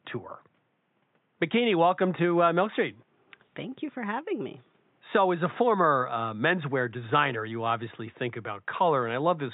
tour. Makini, welcome to uh, Milk Street. Thank you for having me. So, as a former uh, menswear designer, you obviously think about color. And I love this